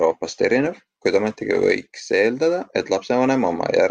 Euroopast erinev, kuid ometigi võiks eeldada, et lapsevanem oma